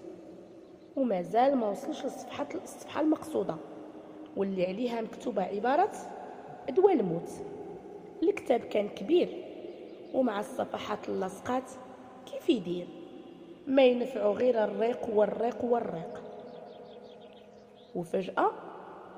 ومازال ما وصلش للصفحه الصفحه المقصوده واللي عليها مكتوبه عباره ادوى الموت الكتاب كان كبير ومع الصفحات اللاصقات كيف يدير ما ينفعو غير الريق والريق والريق وفجأة